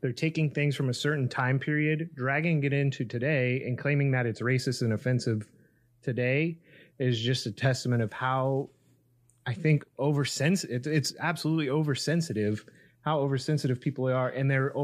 they're taking things from a certain time period dragging it into today and claiming that it's racist and offensive today is just a testament of how i think oversensitive it's absolutely oversensitive how oversensitive people are and they're